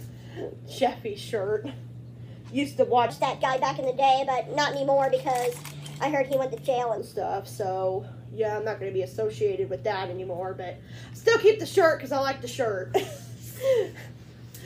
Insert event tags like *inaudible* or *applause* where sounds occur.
Jeffy shirt. Used to watch that guy back in the day, but not anymore because I heard he went to jail and stuff, so yeah, I'm not going to be associated with that anymore, but still keep the shirt because I like the shirt. *laughs*